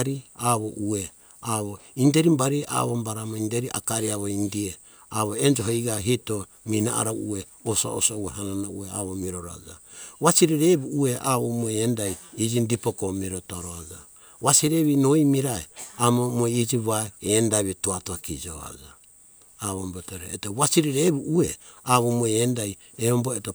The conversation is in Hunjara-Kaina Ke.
akari awo ue awo inderi bari amo awo bara inderi akari awo indiea, awo enjo hoika hito - hito mine ara ueh osa - osa ueh hanena ueh mirora ara ue aja, wasiri re evo ueh indai iji dipori meretoa, wasiri evi noea mirai amo nimo iji wai evi toato kijo aja avombotorewasiri re evi ueh awo imo endai embo eto